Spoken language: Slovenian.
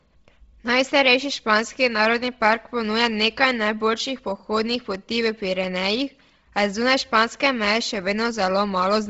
Najstarejši španski narodni park ponuja nekaj najboljših pohodnih poti v Pirenejih, a je zunaj španske meje še vedno zelo malo